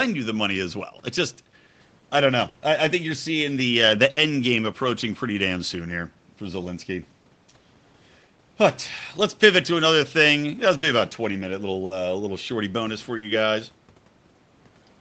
you the money as well. It's just, I don't know. I, I think you're seeing the uh, the end game approaching pretty damn soon here for Zelensky. But let's pivot to another thing. That'll be about 20 minute little uh, little shorty bonus for you guys.